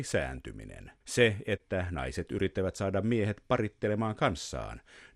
lisääntyminen. Se, että naiset yrittävät saada miehet parittelemaan kanssaan,